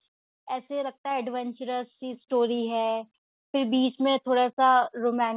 ऐसे लगता है एडवेंचरस सी स्टोरी है फिर बीच में थोड़ा सा रोमांटिक